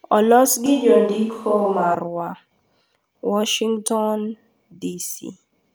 Olos gi jandiko marwa, Warshington, DC